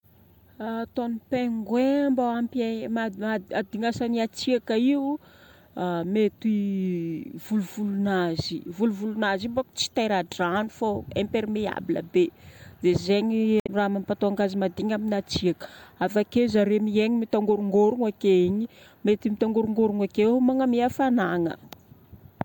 Raha ataon'ny pingouin mba hampiai- hahadignasany hatsiaka io, mety volovolonazy. Volovolonazy io boko tsy teradrano fô imperméable be. Dia zegny raha mampatonga azy mahadigny amin'ny hatsiaka. Avake zare miaigny mitangorongorona ake igny, mety mitangorongorona akeo magname hafanagna.